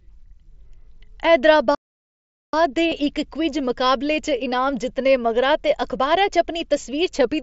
हैदराबाद दे इक क्विज मकाबले च इनाम जित्तने मगरा ते अखबारै च अपनी तस्वीर छपी